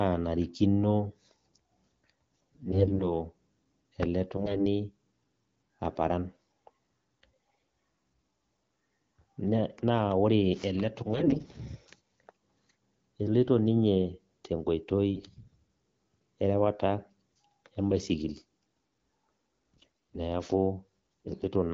naanarikino nelo ele tung'ani aparan. Naa ore ele tung'ani eloito ninye tenkoitoi erewata embaisikili. Neaku eloito